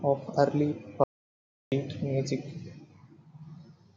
of early sheet music.